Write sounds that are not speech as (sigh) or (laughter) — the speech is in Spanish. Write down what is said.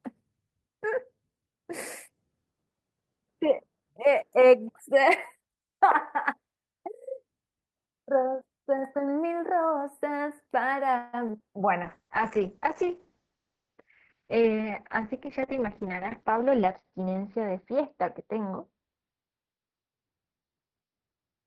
Sí, eh, eh, (laughs) Rosas, son mil rosas para... mí. Bueno, así, así. Eh, así que ya te imaginarás, Pablo, la abstinencia de fiesta que tengo.